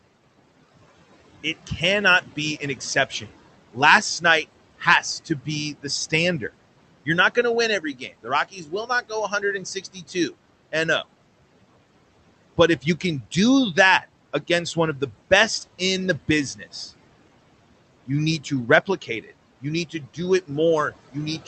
It cannot be an exception. Last night has to be the standard. You're not going to win every game. The Rockies will not go 162 and 0. But if you can do that against one of the best in the business, you need to replicate it. You need to do it more. You need to